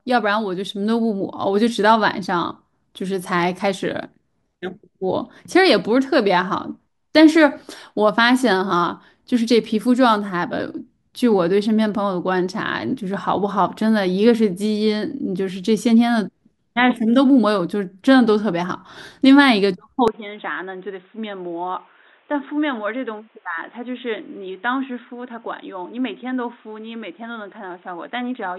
要不然我就什么都不抹，我就直到晚上就是才开始。我其实也不是特别好。但是我发现哈，就是这皮肤状态吧，据我对身边朋友的观察，就是好不好，真的一个是基因，你就是这先天的，但是什么都不抹有，就是真的都特别好。另外一个就后天啥呢，你就得敷面膜。但敷面膜这东西吧，它就是你当时敷它管用，你每天都敷，你每天都能看到效果。但你只要